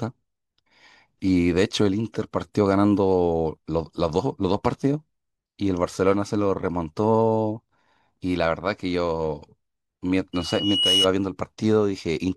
Y de hecho el Inter partió ganando los, los dos, los dos partidos y el Barcelona se lo remontó y la verdad que yo, mien- no sé, mientras iba viendo el partido, dije Inter